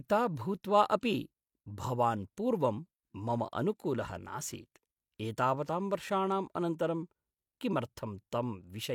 पिता भूत्वा अपि भवान् पूर्वं मम अनुकूलः नासीत्। एतावतां वर्षाणाम् अनन्तरं किमर्थं तं विषयं